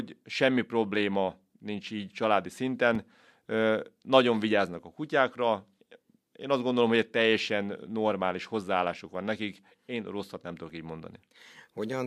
hogy semmi probléma nincs így családi szinten. Nagyon vigyáznak a kutyákra, én azt gondolom, hogy egy teljesen normális hozzáállásuk van nekik. Én rosszat nem tudok így mondani. Hogyan